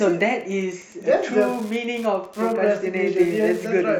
so that is a true meaning procrastinating that's good that's